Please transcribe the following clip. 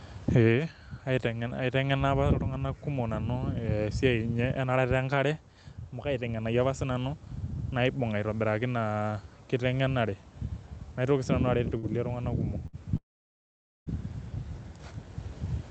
Eeh aitengena aitengena nanu ltunganak kumok e siai nye enarata enkare amu aitengenaki apa sinanu naibung aitobiraki inakitengenare naitoki sinanu aret irkulie tunganak kumok.